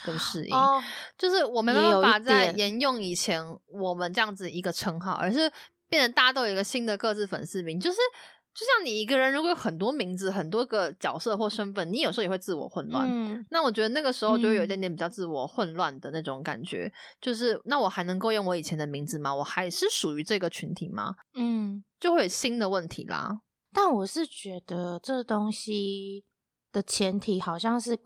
跟适应，就是我没办法在沿用以前我们这样子一个称号，而是。变在大家都有一个新的各自粉丝名，就是就像你一个人如果有很多名字、很多个角色或身份，你有时候也会自我混乱。嗯，那我觉得那个时候就会有一点点比较自我混乱的那种感觉，就是那我还能够用我以前的名字吗？我还是属于这个群体吗？嗯，就会有新的问题啦。但我是觉得这东西的前提好像是